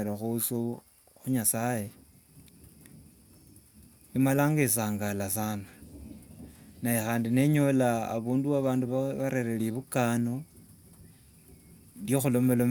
khu- nyasaye malanga esangala sana khandi nenyola abandu bandu ibarere ribukano rio khulomalomera